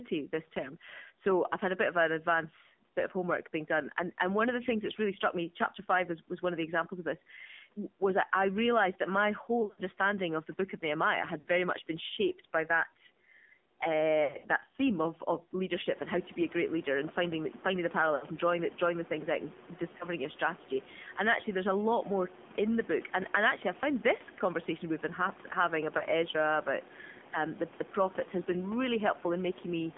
this term. So I've had a bit of an advance bit of homework being done. And and one of the things that's really struck me, chapter five was was one of the examples of this, was I, I realized that my whole understanding of the book of Nehemiah had very much been shaped by that uh, that theme of of leadership and how to be a great leader and finding the, finding the parallels and drawing the drawing the things out and discovering your strategy. And actually, there's a lot more in the book. And and actually, I found this conversation we've been ha- having about Ezra about um, the the prophets has been really helpful in making me